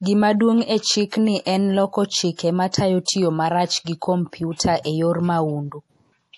Gima duong e chikni en loko chike matayo tiyo marach gi kompyuta eyor maundu